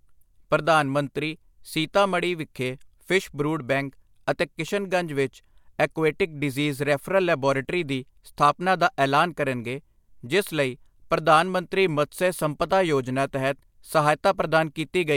ਪ੍ਰਧਾਨ ਮੰਤਰੀ ਸੀਤਾ-ਮੜ੍ਹੀ ਵਿਖੇ ਫ਼ਿਸ਼ ਬਰੂਡ ਬੈਂਕ ਅਤੇ ਕਿਸ਼ਨ-ਗੰਜ ਵਿਚ ਐਕੁਐਟਿਕ ਡਿਜ਼ੀਸ ਰੈਫ਼ਰਲ ਲੈਬੋਰੇਟਰੀ ਦੀ ਸਥਾਪਨਾ ਦਾ ਐਲਾਨ ਕਰਨਗੇ, ਜਿਸ ਲਈ ਪ੍ਰਧਾਨ ਮੰਤਰੀ ਮਤਸਯ ਸੰਪਦਾ ਯੋਜਨਾ ਤਹਿਤ ਸਹਾਇਤਾ ਪ੍ਰਦਾਨ ਕੀਤੀ